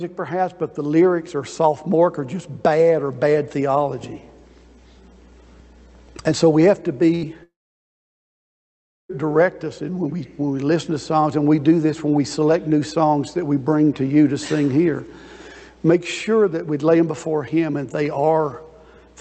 perhaps, but the lyrics are sophomoric or just bad or bad theology. And so we have to be, direct us. And when we, when we listen to songs, and we do this when we select new songs that we bring to you to sing here, make sure that we lay them before Him and they are